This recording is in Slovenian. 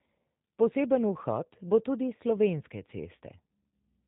Poseben vhod bo tudi s Slovenske ceste.